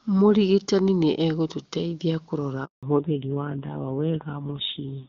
Mũrigitani nĩ egũgũteithia kũrora ũhũthĩri wa ndawa wega mũciĩ.